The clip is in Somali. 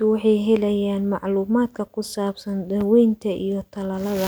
waxay helayaan macluumaadka ku saabsan daaweynta iyo tallaalada.